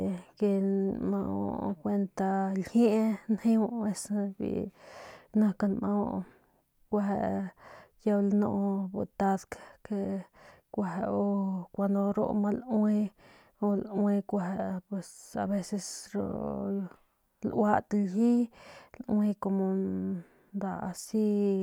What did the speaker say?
nmau ljiee njeu es nik nmau kueje kiau lnu kueje kun u ru ma lue u laue kueje pus aveces du luat lji lue como nda asi